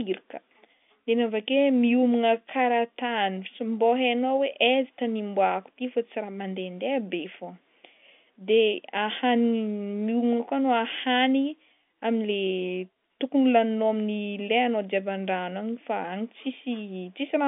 misirika de ny avake miomagna karatany sy mbô hainao hoe aiza tany himboako ty fa tsy raha mandehandeha be fogna de ahanigny- miomagna koa anao ahanigny am'le tokony ho laninao amin'ny le anao jiaby an-drano any fa any tsisy tsisy raha